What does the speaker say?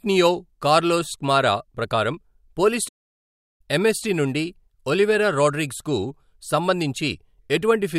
Antonio Carlos Camara ప్రకారం, police MST నుండి Oliveira రోడ్రిగ్స్కు సంబంధించి ఎటువంటి